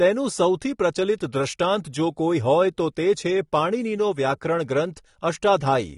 તેનું સૌથી પ્રચલિત દૃષ્ટાંત જો કોઈ હોય તો તે છે પાણિનીનો વ્યાકરણ ગ્રંથ અષ્ટાધાયી.